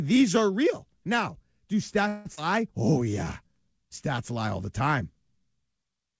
these are real. Now, do stats lie? Oh, yeah. Stats lie all the time.